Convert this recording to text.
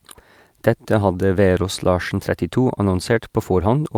Dette hadde Verås Larsen (32) annonsert på forhånd,